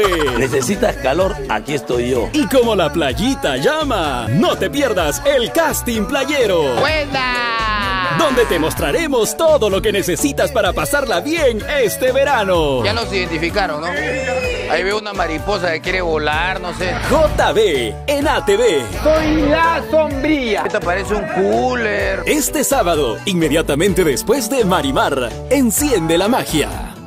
Necesitas calor, aquí estoy yo. Y como la playita llama, no te pierdas el casting playero. ¡Buena! Donde te mostraremos todo lo que necesitas para pasarla bien este verano. Ya nos identificaron, ¿no? Ahí veo una mariposa que quiere volar, no sé. JB en ATV. Soy la sombría! te parece un cooler. Este sábado, inmediatamente después de Marimar, enciende la magia.